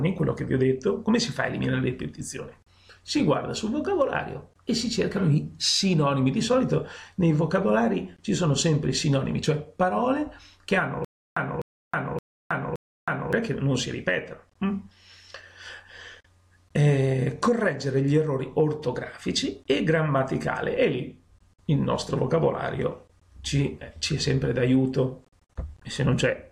quello che vi ho detto. Come si fa a eliminare le ripetizioni? Si guarda sul vocabolario e si cercano i sinonimi. Di solito nei vocabolari ci sono sempre i sinonimi, cioè parole che hanno lo che non si ripetano. Mm? Eh, correggere gli errori ortografici e grammaticali. E lì il nostro vocabolario ci, eh, ci è sempre d'aiuto. E se non c'è,